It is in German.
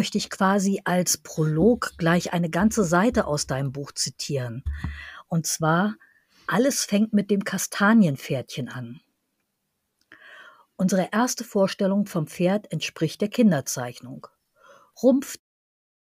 möchte ich quasi als Prolog gleich eine ganze Seite aus deinem Buch zitieren. Und zwar alles fängt mit dem Kastanienpferdchen an. Unsere erste Vorstellung vom Pferd entspricht der Kinderzeichnung. Rumpf, die vier Beine,